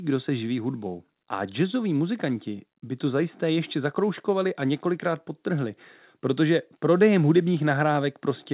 kdo se živí hudbou. A jazzoví muzikanti by to zajisté ještě zakrouškovali a několikrát podtrhli, protože prodejem hudebních nahrávek prostě